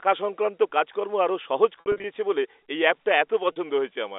টাকা সংক্রান্ত কাজকর্ম আরও সহজ করে দিয়েছে বলে, এই অ্যাপটা এত পছন্দ আমার।